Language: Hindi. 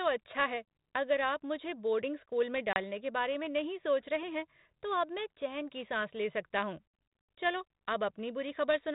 अच्छा है, अगर आप मुझे बोर्डिंग स्कूल में डालने के बारे में नहीं सोच रहे हैं, तो अब मैं चैन की साँस ले सकता हूँ। चलो, अब अपनी बुरी खबर